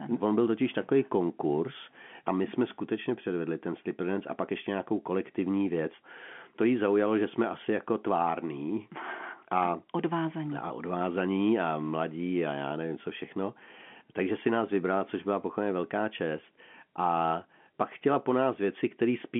On byl totiž takový konkurs a my jsme skutečně předvedli ten slipper dance a pak ještě nějakou kolektivní věc. To jí zaujalo, že jsme asi jako tvárný. A odvázaní. A odvázaní a mladí a já nevím co všechno takže si nás vybrala, což byla pochopně velká čest. A pak chtěla po nás věci, které spíš